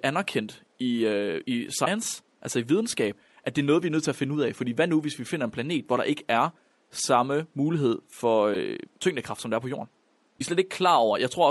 anerkendt i, øh, i science, altså i videnskab, at det er noget, vi er nødt til at finde ud af. Fordi hvad nu, hvis vi finder en planet, hvor der ikke er samme mulighed for øh, tyngdekraft, som der er på Jorden? er slet ikke klar over. Jeg tror